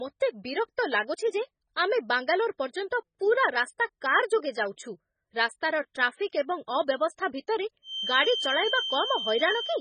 ମୋତେ ବିରକ୍ତ ଲାଗୁଛି ଯେ ଆମେ ବାଙ୍ଗାଲୋର ପର୍ଯ୍ୟନ୍ତ ପୂରା ରାସ୍ତା କାର୍ ଯୋଗେ ଯାଉଛୁ। ରାସ୍ତାର ଟ୍ରାଫିକ୍ ଏବଂ ଅବ୍ୟବସ୍ଥା ଭିତରେ ଗାଡ଼ି ଚଳାଇବା କମ୍ ହଇରାଣ କି!